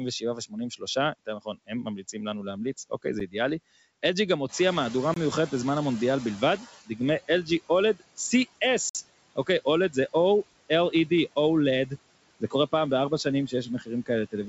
77 ו-83, יותר נכון, הם ממליצים לנו להמליץ, אוקיי, זה אידיאלי. LG גם הוציאה מהדורה מיוחדת לזמן המונדיאל בלבד, דגמי LG OLED CS. אוקיי, OLED זה O, LED, OLED, זה קורה פעם בארבע שנים שיש מחירים כאלה לטלוויזיות המתקדמות